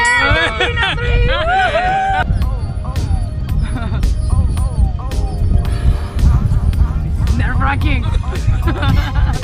Yeah! Nerve wracking.